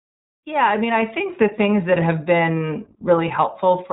Yeah, I mean, I think the things that have been really helpful for